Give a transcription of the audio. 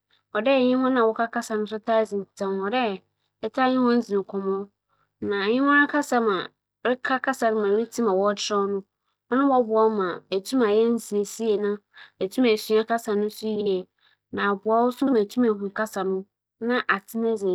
a wͻka dɛm kasa no hͻn ntamu na sɛ ͻrekasa so a mma ͻmmfa nnhyɛ ne tsir mu dɛ obetsi ntsi ͻnnka. ͻmfa nhyɛ ne tsir mu dɛ sɛ otsi a nna wͻkyerɛ no ma ohu dɛm ntsi ma ͻtse biara ͻbɛka ma